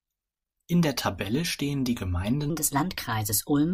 In der Tabelle stehen die Gemeinden des Landkreises Ulm